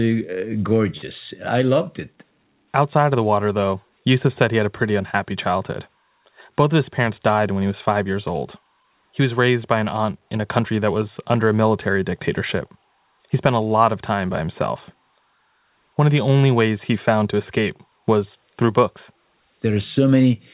uh, gorgeous. I loved it. Outside of the water, though, Yusuf said he had a pretty unhappy childhood. Both of his parents died when he was five years old, he was raised by an aunt in a country that was under a military dictatorship. He spent a lot of time by himself. One of the only ways he found to escape was through books. There are so many